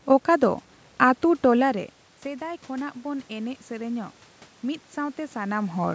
ᱚᱠᱟ ᱫᱚ ᱟᱛᱩᱼᱴᱚᱞᱟ ᱨᱮ ᱥᱮᱫᱟᱭ ᱠᱷᱚᱱᱟᱜ ᱵᱚᱱ ᱮᱱᱮᱡᱼᱥᱮᱨᱮᱧᱚᱜ, ᱢᱤᱫ ᱥᱟᱣᱛᱮ ᱥᱟᱱᱟᱢ ᱦᱚᱲ᱾